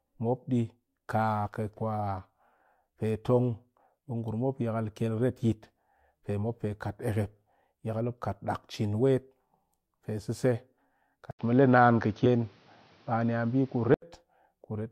mop di kaa kɨ peton be ngurum mop yakal mop kat dak cin wet pe sese kat mu le naan kɨ ken ma niya bi kuret